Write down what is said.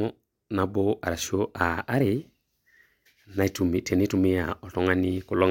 nabo arashu are teneitumia oltung'ani kulo